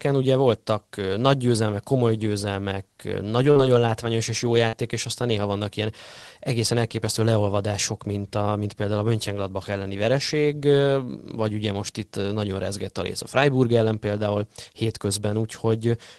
ugye voltak nagy győzelmek, komoly győzelmek, nagyon-nagyon látványos és jó játék, és aztán néha vannak ilyen egészen elképesztő leolvadások, mint, a, mint például a Mönchengladbach elleni vereség, vagy ugye most itt nagyon rezgett a rész a Freiburg ellen például hétközben, úgyhogy